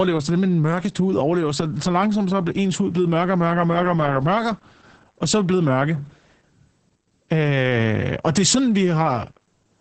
overlever. Så det er den mørkeste hud, overlever. Så, så langsomt så er ens hud blevet mørkere, mørkere, mørkere, mørkere, mørkere. Og så er det blevet mørke. Øh, og det er sådan, vi har